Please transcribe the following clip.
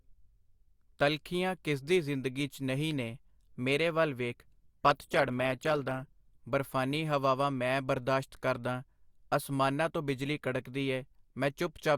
ਤਲਖ਼ੀਆਂ ਕਿਸਦੀ ਜ਼ਿੰਦਗੀ 'ਚ ਨਹੀ ਨੇ ? ਮੇਰੇ ਵੱਲ ਵੇਖ , ਪੱਤਝੜ ਮੈਂ ਝੱਲਦਾਂ ,ਬਰਫ਼ਾਨੀ ਹਵਾਵਾਂ ਮੈ ਬਰਦਾਸ਼ਤ ਕਰਦਾਂ ,ਆਸਮਾਨਾਂ ਤੋ ਬਿਜਲੀ ਕੜਕਦੀ ਏ, ਮੈ ਚੁੱਪ-ਚਾਪ